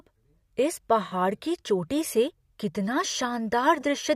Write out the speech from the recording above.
इस पहाड़ की चोटी से कितना शानदार दृश्य